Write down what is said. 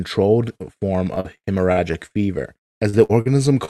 controlled form of hemorrhagic fever, as the organism